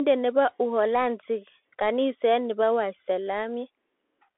nebo uholanzi kaniset nebo wasalamiek